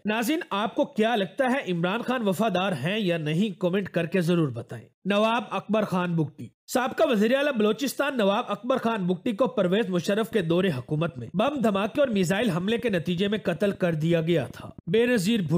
नाजिन आपको क्या लगता है इमरान खान वफा वफादार हैं या नहीं कमेंट करके जरूर बताएं नवाब अकबर खान बुगटी सबका वजीर अला बलोचिस्तान नवाब अकबर खान बुक्टी को परवेज मुशरफ के दौरे हुकूमत में बम धमाके और मिसाइल हमले के नतीजे में कत्ल कर दिया गया था बेनजीर